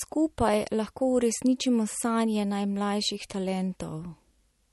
Skupaj lahko uresničimo sanje najmlajših talentov!